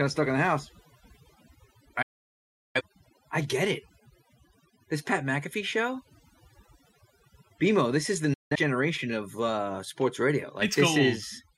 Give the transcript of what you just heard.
of stuck in the house. I've I get it. This Pat McAfee show, B-Mo, this is the next generation of uh, sports radio. Like it's this is.